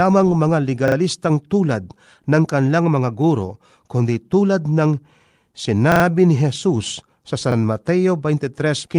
lamang mga legalistang tulad ng kanilang mga guro, kundi tulad ng sinabi ni Jesus sa San Mateo 23.15,